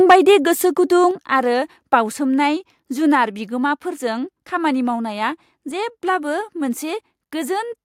बायदि गोसोगुदुं आरो बावसोमनाय जुनार बिगोमाफोरजों खामानि मावनाया जेब्लाबो मोनसे गोजोनथाव